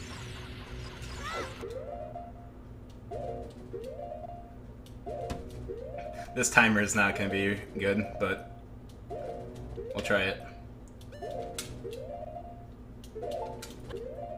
This timer is not going to be good, but we'll try it.